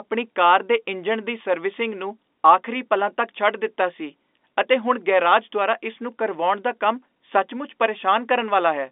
ਆਪਣੀ ਕਾਰ ਦੇ ਇੰਜਣ ਦੀ ਸਰਵਿਸਿੰਗ ਨੂੰ ਆਖਰੀ ਪਲਾਂ ਤੱਕ ਛੱਡ ਦਿੱਤਾ ਸੀ, ਅਤੇ ਹੁਣ ਗੈਰਾਜ ਦੁਆਰਾ ਇਸ ਨੂੰ ਕਰਵਾਉਣ ਦਾ ਕੰਮ ਸੱਚਮੁੱਚ ਪਰੇਸ਼ਾਨ ਕਰਨ ਵਾਲਾ ਹੈ।